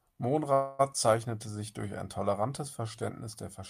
Monrad zeichnete sich durch ein tolerantes Verständnis der